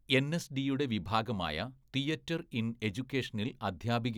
എൻഎസ്‌ഡിയുടെ വിഭാഗമായ theatre in എജ്യുക്കേഷനിൽ അധ്യാപികയായി